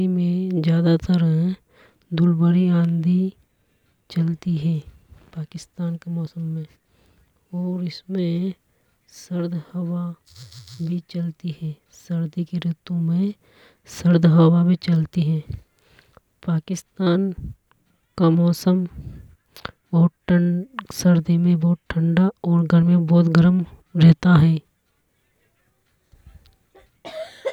में धूल भरी आंधी चलती हे पाकिस्तान के मौसम में और इसमें सर्द हवा। भी चलती हैं सर्दी की ऋतु में सर्द हवा भी चलती है। पाकिस्तान का मौसम सर्दी में बहुत ठंडा और गर्मी में बहुत गर्म रहता है।